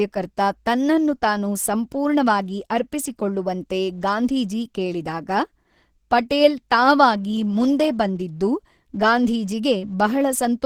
ಕಾರ್ಯಕರ್ತ ತನ್ನನ್ನು ತಾನು ಸಂಪೂರ್ಣವಾಗಿ ಅರ್ಪಿಸಿಕೊಳ್ಳುವಂತೆ ಗಾಂಧೀಜಿ ಕೇಳಿದಾಗ ಪಟೇಲ್ ತಾವಾಗಿ ಮುಂದೆಬಂದಿದ್ದು ಗಾಂಧೀಜಿಗೆ ಬಹಳ